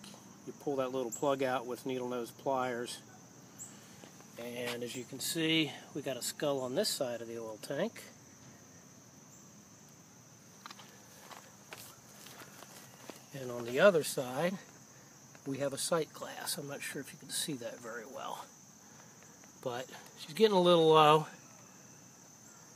You pull that little plug out with needle nose pliers. And as you can see, we got a skull on this side of the oil tank. And on the other side, we have a sight glass. I'm not sure if you can see that very well. But she's getting a little low.